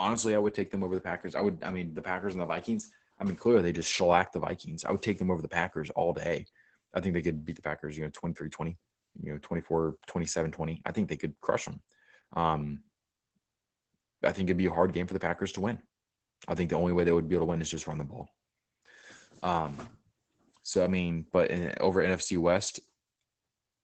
honestly, I would take them over the Packers. I would, I mean, the Packers and the Vikings. I mean, clearly they just shellack the Vikings. I would take them over the Packers all day. I think they could beat the Packers, you know, 23 20, you know, 24 27 20. I think they could crush them. Um, I think it'd be a hard game for the Packers to win. I think the only way they would be able to win is just run the ball. Um, so, I mean, but in, over NFC West,